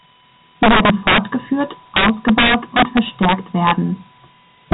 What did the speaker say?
Sie werden fortgeführt, ausgebaut und verstärkt werden.